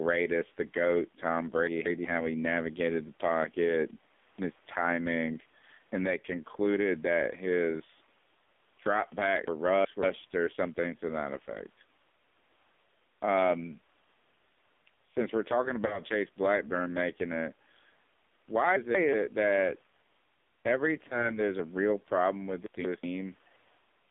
greatest, the GOAT, Tom Brady, how he navigated the pocket and his timing. And they concluded that his dropbacks were rushed or something to that effect. Um, since we're talking about Chase Blackburn making it, why is it that every time there's a real problem with this team,